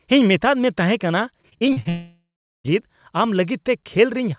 ᱤᱧ ᱢᱮᱛᱟᱫ ᱢᱮ ᱛᱟᱦᱮᱠᱟᱱᱟ ᱤᱧ ᱞᱟᱹᱜᱤᱫ ! ᱟᱢ ᱞᱟᱹᱜᱤᱫᱛᱮ ᱠᱷᱮᱞ ᱨᱮᱧ